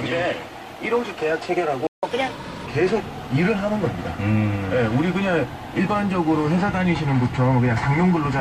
근데 예. 일용직 계약 체결하고 그냥 계속 일을 하는 겁니다. 음. 네, 우리 그냥 일반적으로 회사 다니시는 분처럼 그냥 상용 근로자라고